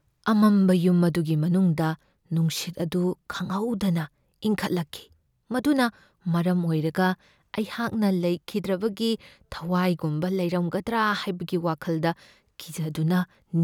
ꯑꯃꯝꯕ ꯌꯨꯝ ꯑꯗꯨꯒꯤ ꯃꯅꯨꯡꯗ ꯅꯨꯡꯁꯤꯠ ꯑꯗꯨ ꯈꯪꯍꯧꯗꯅ ꯏꯪꯈꯠꯂꯛꯈꯤ, ꯃꯗꯨꯅ ꯃꯔꯝ ꯑꯣꯏꯔꯒ ꯑꯩꯍꯥꯛꯅ ꯂꯩꯈꯤꯗ꯭ꯔꯕꯒꯤ ꯊꯋꯥꯏꯒꯨꯝꯕ ꯂꯩꯔꯝꯒꯗ꯭ꯔꯥ ꯍꯥꯏꯕꯒꯤ ꯋꯥꯈꯜꯗ ꯀꯤꯖꯗꯨꯅ